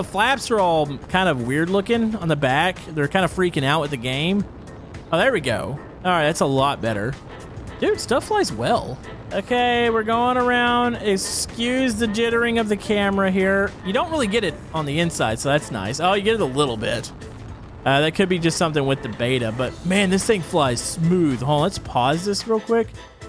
flaps are all kind of weird looking on the back. They're kind of freaking out with the game. Oh, there we go. All right, that's a lot better. Dude, stuff flies well. Okay, we're going around. Excuse the jittering of the camera here. You don't really get it on the inside, so that's nice. Oh, you get it a little bit. Uh, that could be just something with the beta, but man, this thing flies smooth. Hold on, let's pause this real quick.